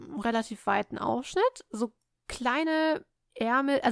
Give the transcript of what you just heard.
relativ weiten Ausschnitt, so kleine Ärmel. Also,